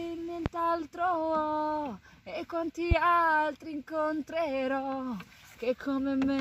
nient'altro e quanti altri incontrerò che come me